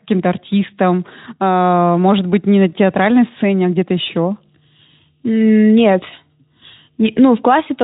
каким-то артистом, а, может быть, не на театральной сцене, а где-то еще? Нет. Не, ну, в классе